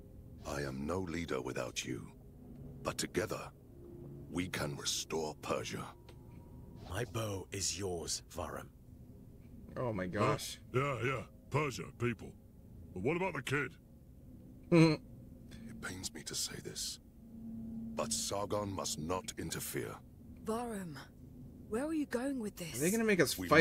I am no leader without you, but together, we can restore Persia. My bow is yours, Vahram. Oh my gosh. Yeah, yeah, Persia, people. But what about the kid? Hmm. it pains me to say this, but Sargon must not interfere. Vahram, where are you going with this? Are they gonna make us we fight